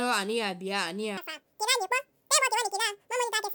lɔ anu ya biya anui yaa faa. Keláa gee kpɔ, tai bɔɔ kewa ni keláa, muã mɔɛ nuĩ ta wa kɛ